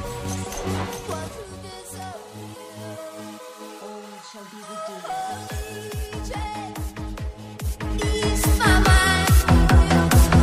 who you. All shall be